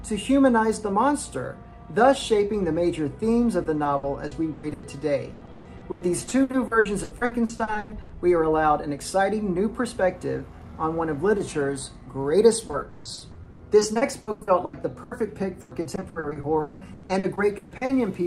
to humanize the monster, thus shaping the major themes of the novel as we read it today. With these two new versions of Frankenstein, we are allowed an exciting new perspective on one of literature's greatest works. This next book felt like the perfect pick for contemporary horror and a great companion piece